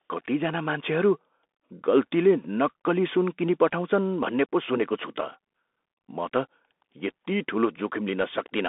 कतिजना मान्छेहरू गल्तीले नक्कली सुन किनिपठाउँछन् भन्ने पो सुनेको छु त। म त यति ठुलो जोखिम लिन सक्तिनँ